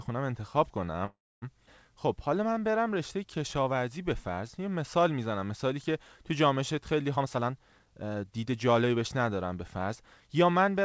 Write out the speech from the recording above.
بخونم انتخاب کنم خب حالا من برم رشته کشاورزی به فرض یه مثال میزنم مثالی که تو جامعه خیلی ها مثلا دید جالبی بهش ندارم به فرض یا من